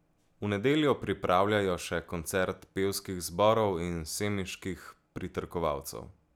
V nedeljo pripravljajo še koncert pevskih zborov in semiških pritrkovalcev.